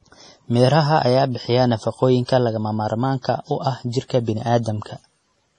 Miraha ayaa bixiya nafaqooyinka lagama maarmaanka u ah jirka bini'aadamka.